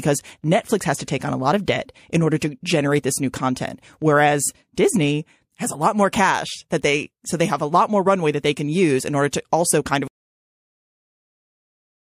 because Netflix has to take on a lot of debt in order to generate this new content. Whereas Disney has a lot more cash that they, so they have a lot more runway that they can use in order to also kind of